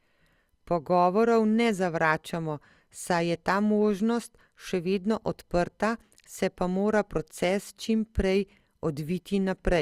Pogovorov ne zavračamo, saj je ta možnost še vedno odprta, se pa mora proces čim prej odviti naprej.